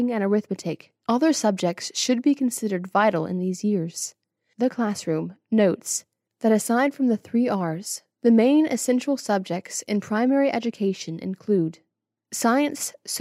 and arithmetic, other subjects should be considered vital in these years. The classroom notes that aside from the three R's, the main essential subjects in primary education include science,